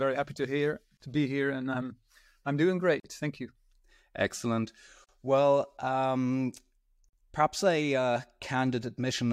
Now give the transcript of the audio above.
very happy to hear to be here, and I'm I'm doing great. Thank you. Excellent. Well, um, perhaps a uh, candid admission